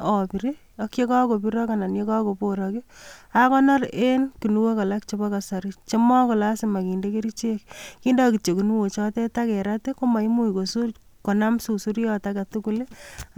abir ak yekakobirok ana yekakobirok akonor en kuniok alak chebo kasari chema ko lazima kinde kerichek kindoi kityo kuniochotet akerat komaimuch ko sich konam susuriot agetugul